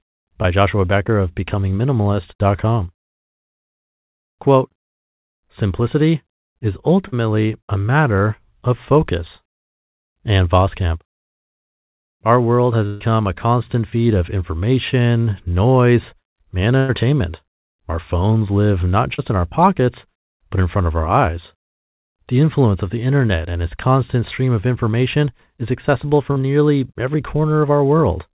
by Joshua Becker of BecomingMinimalist.com. Quote Simplicity is ultimately a matter of focus. Ann Voskamp. Our world has become a constant feed of information, noise, and entertainment. Our phones live not just in our pockets, but in front of our eyes. The influence of the internet and its constant stream of information is accessible from nearly every corner of our world.